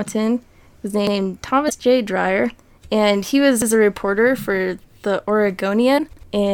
mountain was named Thomas J. Dryer, and he was a reporter for the Oregonian,